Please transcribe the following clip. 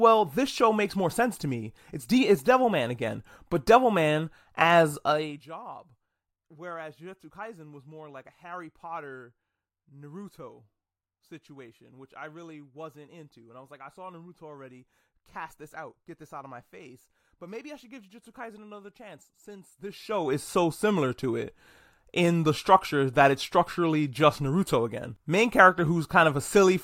well, this show makes more sense to me. It's D it's Devilman again, but Devilman as a job. Whereas Jujutsu Kaisen was more like a Harry Potter Naruto situation, which I really wasn't into. And I was like, I saw Naruto already. Cast this out. Get this out of my face. But maybe I should give Jujutsu Kaisen another chance since this show is so similar to it in the structure that it's structurally just Naruto again. Main character who's kind of a silly